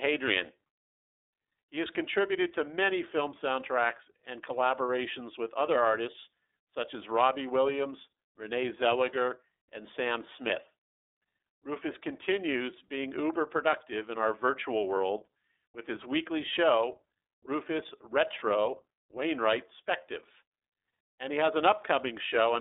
Hadrian. He has contributed to many film soundtracks and collaborations with other artists such as Robbie Williams, Renee Zellweger, and Sam Smith. Rufus continues being uber productive in our virtual world with his weekly show, Rufus Retro Wainwright Spective. And he has an upcoming show on